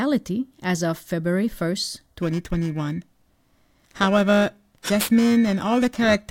reality as of February 1st, 2021. However, Jasmine and all the characters